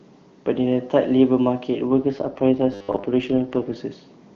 but in A tight labour market workers are prioritised for operational purposes